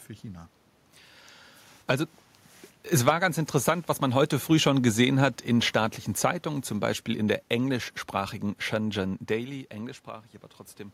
für China? Also es war ganz interessant, was man heute früh schon gesehen hat in staatlichen Zeitungen, zum Beispiel in der englischsprachigen Shenzhen Daily, englischsprachig, aber trotzdem